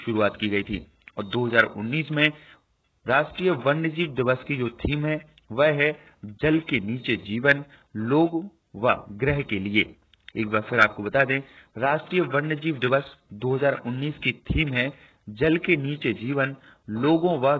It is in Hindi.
शुरुआत की गई थी और 2019 में राष्ट्रीय वन्य जीव दिवस की जो थीम है वह है जल के नीचे जीवन लोग व ग्रह के लिए एक बार फिर आपको बता दें राष्ट्रीय वन्यजीव दिवस 2019 की थीम है जल के नीचे जीवन लोगों व